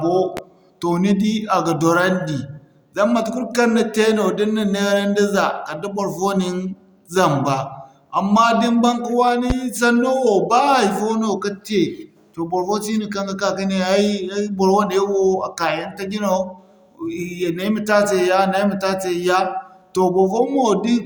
toh ni di a ga dorandi. Zama mate kul kaŋ ni te no da ni na neerandi za kala da barfo na ni zamba, amma da ni baŋ ka waani sanno wo ba hay'fo no ka te toh barfo sino kaŋ ga ka kane ay bor wane wo ka yaŋ taji no naŋ ay ma te a se ya, nan ay ma te a se ya. Toh barfoyaŋ mo da i